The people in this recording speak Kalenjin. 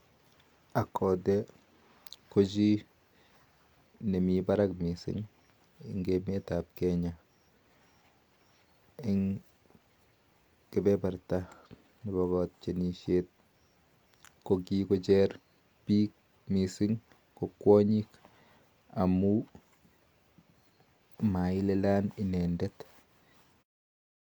Akothee kochii nemii parak mising eng emet ap kenyaa amun kepeperta ap kwanyik missing amun maililiany indndet eng